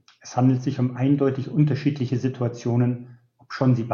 Es handelt sich um eindeutig unterschiedliche Situationen, obschon sie